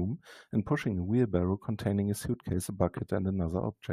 broom and pushing a wheelbarrow containing a suitcase a bucket and another object